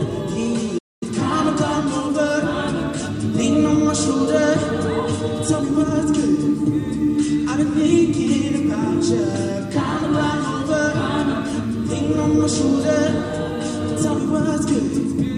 He's karma come over, leaning on my shoulder. Tell me what's good.